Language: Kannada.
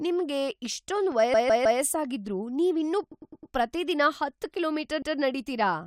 ನಿಮ್ಗೆ ಇಷ್ಟೊಂದ್ ವಯಸ್ಸಾಗಿದ್ರೂ ನೀವಿನ್ನೂ ಪ್ರತಿದಿನ ಹತ್ತು ಕಿಲೋ ಮೀಟರ್ ನಡೀತೀರಾ?